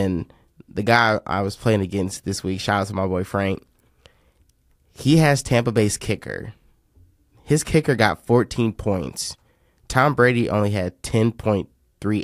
and the guy I was playing against this week, shout out to my boy Frank, he has Tampa Bay's kicker. His kicker got 14 points. Tom Brady only had 10.38